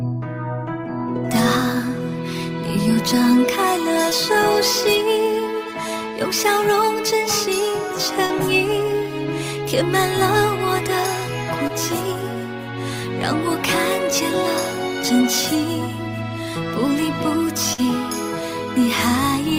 当你又张开了手心，用笑容真心诚意，填满了我的孤寂，让我看见了真情，不离不弃。你还依